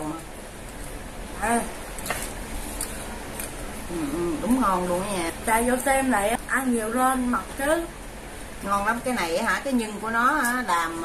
mà à. ừ, đúng ngon luôn nha tại vô xem này ăn nhiều lên mập chứ ngon lắm cái này hả cái nhân của nó làm